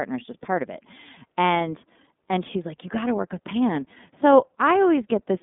partner's just part of it, and and she's like, "You got to work with Pan." So I always get this,